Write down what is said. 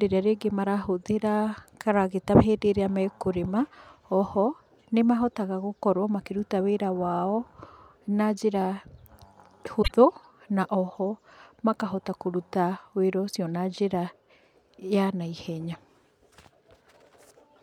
ĩrĩa rĩngĩ marahũthĩra karagita hĩndĩ ĩrĩa mekũrĩma.O ho, nĩ mahotaga gũkorwo makĩruta wĩra wao na njĩra hũthũ na o ho makahota kũruta wĩra ũcio na njĩra ya naihenya.